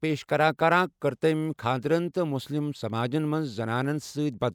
پیش کران کران کٔر تمہِ شٗرِ خاندرن تہٕ مٗسلم سماجس منٛز زنانن سۭتۍ بَد